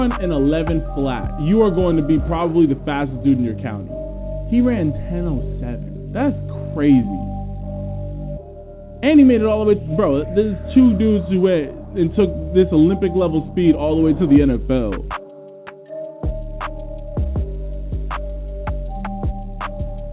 run an eleven flat, you are going to be probably the fastest dude in your county. He ran ten oh seven. That's crazy. And he made it all the way, to, bro. There's two dudes who went and took this Olympic level speed all the way to the NFL.